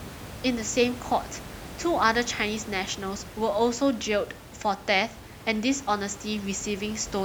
in the same court two other Chinese nationals were also jailed for theft and dishonesty receiving stolen